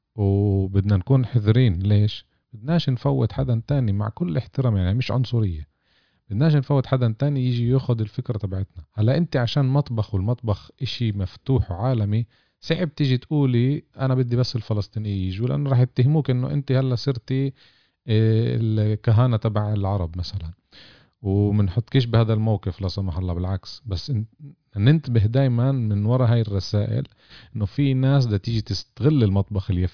وبدنا نكون حذرين ليش؟ بدناش نفوت حدا تاني مع كل احترام يعني مش عنصريه بدناش نفوت حدا تاني يجي ياخد الفكره تبعتنا هلا انت عشان مطبخ والمطبخ اشي مفتوح وعالمي صعب تيجي تقولي انا بدي بس الفلسطينيين يجوا لانه راح يتهموك انه انت هلا صرتي آه، الكهانه تبع العرب مثلا ومنحطكش بهذا الموقف لا سمح الله بالعكس بس ننتبه دائما من وراء هاي الرسائل انه في ناس بدها تيجي تستغل المطبخ